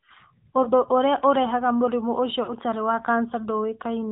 Ũndũ ũrĩa ũrehaga mũrimũ ũcio ũtarĩ wa kansa ndũĩkaine.